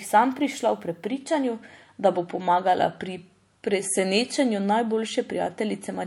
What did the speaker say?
sanj prišla v prepričanju, da bo pomagala pri presenečenju najboljše prijateljice